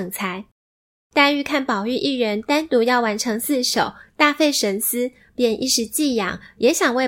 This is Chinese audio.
才。黛玉看宝玉一人单独要完成四首，大费神思，便一时寄养，也想为